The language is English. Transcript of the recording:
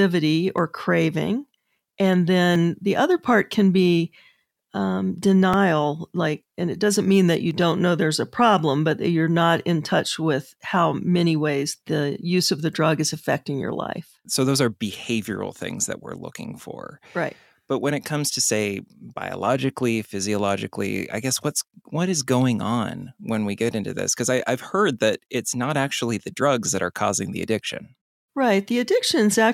or craving. And then the other part can be um, denial like and it doesn't mean that you don't know there's a problem but you're not in touch with how many ways the use of the drug is affecting your life so those are behavioral things that we're looking for right but when it comes to say biologically physiologically i guess what's what is going on when we get into this because i've heard that it's not actually the drugs that are causing the addiction Right. The addiction's